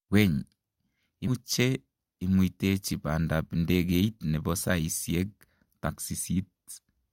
weny imuche imuitechi pandap indegeit nepo saisieg ak sisit